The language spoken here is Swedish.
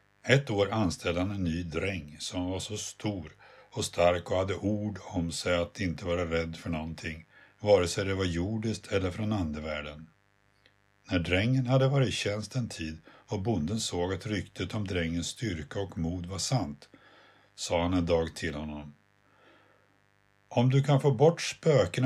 Ett år anställde han en ny dräng som var så stor och stark och hade ord om sig att inte vara rädd för någonting, vare sig det var jordiskt eller från andevärlden. När drängen hade varit i tjänst en tid och bonden såg att ryktet om drängens styrka och mod var sant, sa han en dag till honom. Om du kan få bort spökena